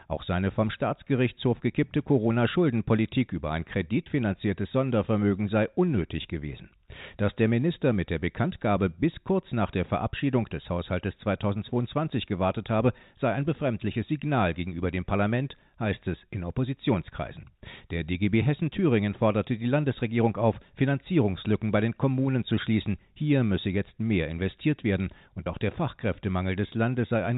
Auch seine vom Staatsgerichtshof gekippte Corona-Schuldenpolitik über ein kreditfinanziertes Sondervermögen sei unnötig gewesen. Dass der Minister mit der Bekanntgabe bis kurz nach der Verabschiedung des Haushaltes 2022 gewartet habe, sei ein befremdliches Signal gegenüber dem Parlament, heißt es in Oppositionskreisen. Der DGB Hessen-Thüringen forderte die Landesregierung auf, Finanzierungslücken bei den Kommunen zu schließen. Hier müsse jetzt mehr investiert werden und auch der Fachkräftemangel des Landes sei ein